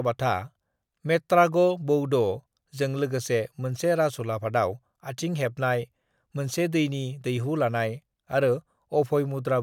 सल'बाथा """"मेट्रागो बौडो"""" जों लोगोसे, मोनसे राजुलाफादाव आथिं हेबनाय, मोनसे दैनि दैहु लानाय, आरो अभय मुद्राबो